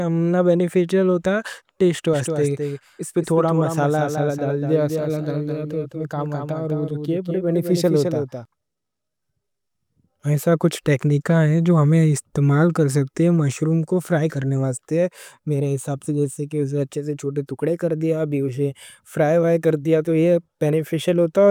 ہمنا بینیفیشل ہوتا ٹیشٹ واسطے۔ اس پہ تھوڑا مسالہ اسالہ ڈال دیا، اسالہ ڈال دیا تو اس میں کام آتا اور وہ جوکی ہے بہتر بینیفیشل ہوتا۔ ایسا کچھ ٹیکنکاں ہیں جو ہم استعمال کر سکتے ہیں، مشروم کو فرائے کرنے واسطے۔ میرے حساب سے جیسے کہ اچھے سے چھوٹے ٹکڑے کر دیا، اسے فرائے کر دیا تو یہ بینیفیشل ہوتا اور